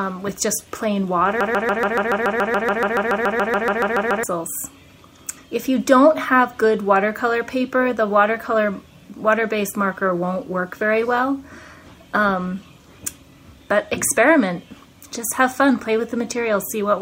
um, with just plain water pencils. If you don't have good watercolor paper, the watercolor water-based marker won't work very well. Um, but experiment just have fun, play with the material, see what